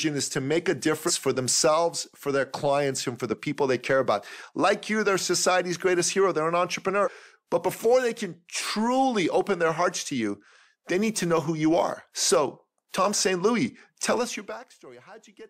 is to make a difference for themselves, for their clients, and for the people they care about. Like you, they're society's greatest hero. They're an entrepreneur. But before they can truly open their hearts to you, they need to know who you are. So, Tom St. Louis, tell us your backstory. How'd you get